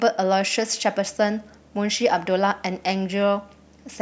Aloysius Shepherdson Munshi Abdullah and Angelo